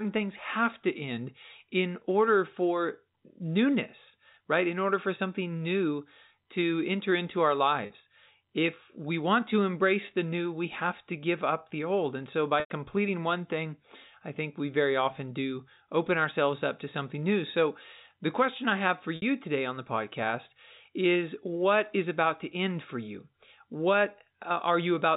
things have to end in order for newness, right? In order for something new to enter into our lives. If we want to embrace the new, we have to give up the old. And so by completing one thing, I think we very often do open ourselves up to something new. So the question I have for you today on the podcast is what is about to end for you? What uh, are you about